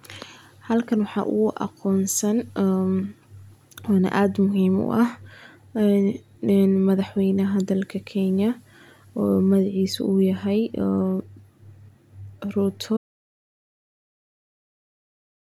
Halkan waxa ogu aqonsan, ona ad muhiim u ah a madaxwaynah dalka kenaya oo magacisa uyahay oo ruto